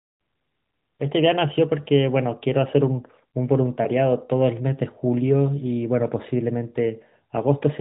esta idea nació porque, bueno, quiero hacer un, un voluntariado todo el mes de julio y, bueno, posiblemente agosto,